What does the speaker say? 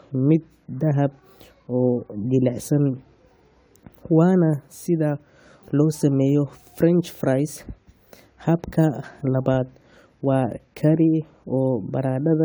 mid dahab ah oo jilicsan, waana sida loo sameeyo French fries. Habka labaad waa kari, oo baradhada